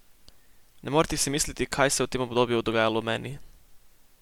Ne morete si misliti, kaj se je v tem obdobju dogajalo v meni!